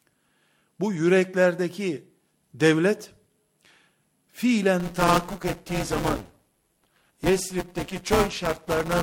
Bu yüreklerdeki devlet, fiilen tahakkuk ettiği zaman, Yesrib'deki çöl şartlarına